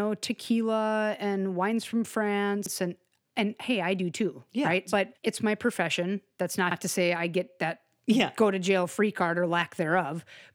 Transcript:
know, tequila and wines from France and, and hey, I do too. Yeah. Right. But it's my profession. That's not to say I get that yeah. go to jail free card or lack thereof.